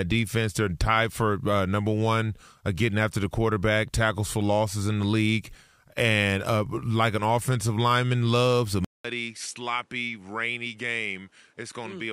defense. They're tied for uh, number one, uh, getting after the quarterback, tackles for losses in the league and uh, like an offensive lineman loves a muddy, sloppy, rainy game. It's going to mm. be